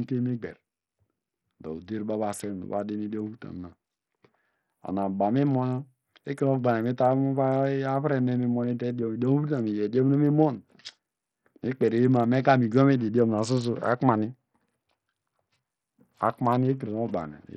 imigber dọ uderbavasen uva din idiomvutam na ona bamu imon ekrenogbakine mitamuvay avreme mi monde idiomvutami, idiomvutam iyo idiomimon, mikperi owey mamu meka migono okunu medidiom so so akmani akmani ekrenogbagne